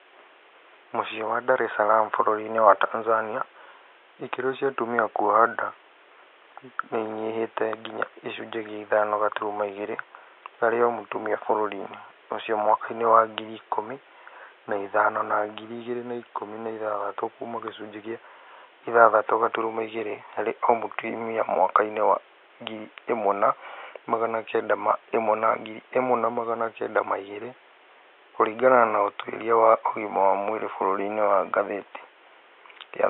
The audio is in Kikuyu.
Mũciĩ wa Dar es Salaam bũrũri-inĩ wa Tanzania, ikĩro cia atumia kũhota kuoha nda nĩinyihĩte nginya gĩcunjĩ gĩa ithano gaturuma igĩrĩ harĩ o mũtumia bũrũri-inĩ ũcio mwaka-inĩ wa ngiri ikũmi na ithano na ngiri igĩrĩ na ikũmi na ithathatũ kuma gĩcunjĩ gĩa ithathatũ gaturuma igĩrĩ harĩ o mũtumia mwaka-inĩ wa ngiri ĩmwe na magana kenda ma ĩmwe na ngiri ĩmwe na magana kenda ma igĩrĩ kũringana na ũtuĩria wa ũgima wa mwĩri bũrũri-inĩ wa ngathĩti ya